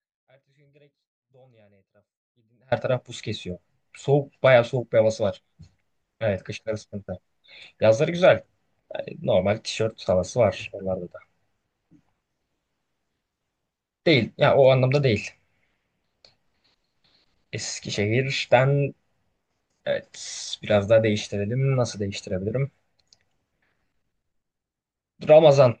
her taraf buz kesiyor. Soğuk, bayağı soğuk bir havası var. Evet, kışları sıkıntı. Yazları güzel. Yani normal tişört havası var onlarda da. Değil. Ya o anlamda değil. Eskişehir'den evet biraz daha değiştirelim. Nasıl değiştirebilirim? Ramazan.